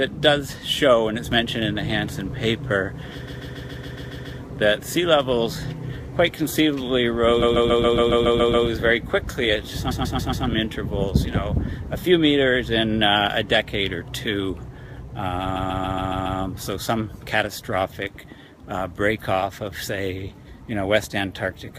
that does show, and it's mentioned in the Hansen paper, that sea levels quite conceivably rose very quickly at some intervals, you know, a few meters in uh, a decade or two. Um, so some catastrophic uh, break off of, say, you know, West Antarctic